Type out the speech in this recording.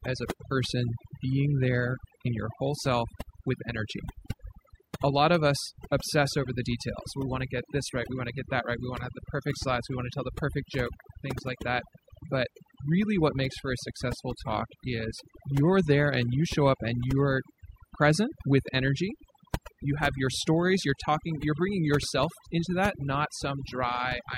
as a person being there in your whole self with energy. A lot of us obsess over the details. We want to get this right. We want to get that right. We want to have the perfect slides. We want to tell the perfect joke, things like that. But really, what makes for a successful talk is you're there and you show up and you're present with energy. You have your stories, you're talking, you're bringing yourself into that, not some dry,